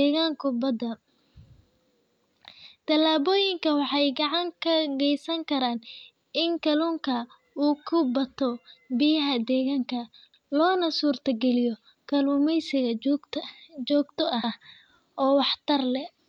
deegaanka badda. Tallaabooyinkan waxay gacan ka geysanayaan in kalluunka uu ku batao biyaha deegaanka, loona suurtageliyo kalluumaysi joogto ah oo waxtar leh.